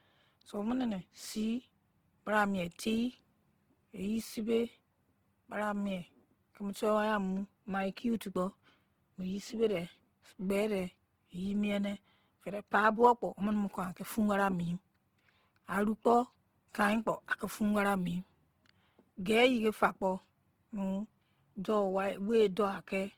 oumini ses, tei yeu seiber wari mai ekiye tuo apo onini serbée dee you mie ne ba papuurol kpo oniini kon ali fun wari ara kpo kain kpo kon anice aki fun waire amu, by kpo mu dan aki wa geisfi ak warf dou at wan amy